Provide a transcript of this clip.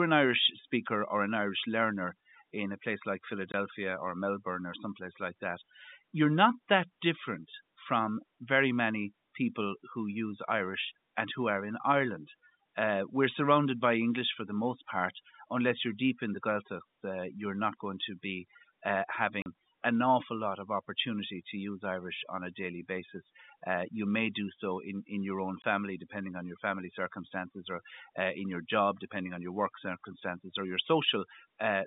an Irish speaker or an Irish learner in a place like Philadelphia or Melbourne or someplace like that, you're not that different from very many people who use Irish and who are in Ireland. Uh, we're surrounded by English for the most part. Unless you're deep in the Gaeltacht, uh, you're not going to be uh, having an awful lot of opportunity to use Irish on a daily basis. Uh, you may do so in, in your own family, depending on your family circumstances, or uh, in your job, depending on your work circumstances, or your social uh,